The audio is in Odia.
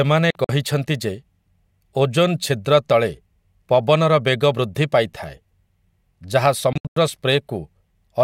ସେମାନେ କହିଛନ୍ତି ଯେ ଓଜୋନ୍ ଛିଦ୍ର ତଳେ ପବନର ବେଗ ବୃଦ୍ଧି ପାଇଥାଏ, ଯାହା ସମୁଦ୍ର ସ୍ପ୍ରେକୁ